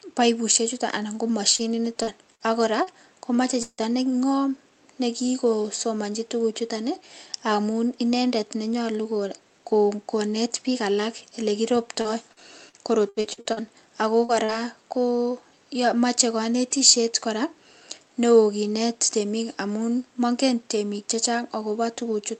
boibushechuton anan ko moshininitok ak kora komoche chito neng'om nekikosomonji tukuchuton amun inendet nenyolu konet biik alak elekiribto korotwechuton ak ko kora komoche konetishet kora neoo kinet temik amun mong'en temiik chechang akobo tukuchuton.